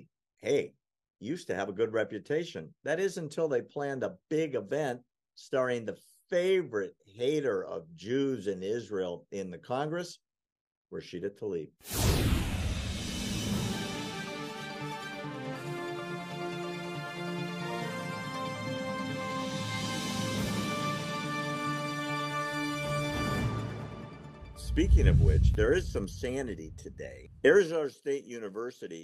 hey, used to have a good reputation. That is until they planned a big event starring the favorite hater of Jews in Israel in the Congress, Rashida Tlaib. Speaking of which, there is some sanity today. Arizona State University,